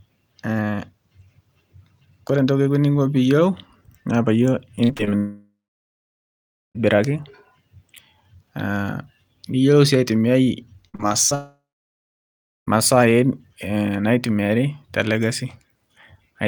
ore entoki niyieu naa pee empim aitobiraki niyiolo sii aitumia masaa naitumiai tele kazi aitobiraki